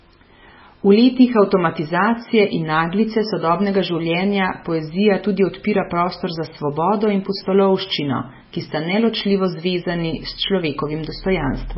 V letih avtomatizacije in naglice sodobnega življenja poezija tudi odpira prostor za svobodo in pustolovščino, ki sta neločljivo zvezani s človekovim dostojanstvom.